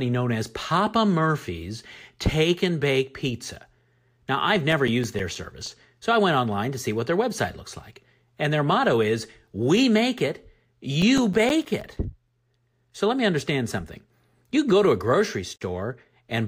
known as Papa Murphy's Take and Bake Pizza. Now, I've never used their service, so I went online to see what their website looks like. And their motto is We make it, you bake it. So let me understand something. You go to a grocery store and